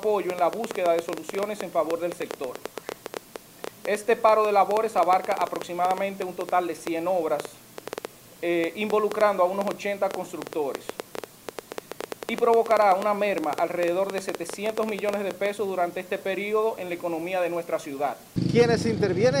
apoyo en la búsqueda de soluciones en favor del sector. Este paro de labores abarca aproximadamente un total de 100 obras, eh, involucrando a unos 80 constructores, y provocará una merma alrededor de 700 millones de pesos durante este periodo en la economía de nuestra ciudad. Quienes intervienen